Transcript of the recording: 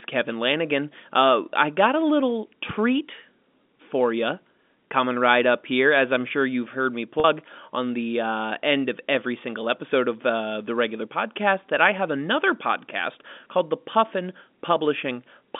Kevin Lanigan. Uh, I got a little treat for you coming right up here, as I'm sure you've heard me plug on the uh, end of every single episode of uh, the regular podcast, that I have another podcast called the Puffin Publishing